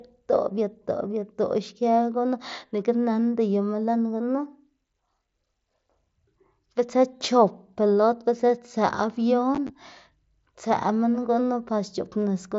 biëdoꞌ biëdoꞌ xkë gunu nike nënda yuma lën gunu bitser chop pilot bitser tsëꞌ avion tsëꞌ minn gunu pa xc̲h̲oꞌbis